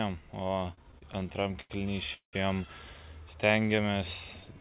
o antram kilniui išėjom, stengiamės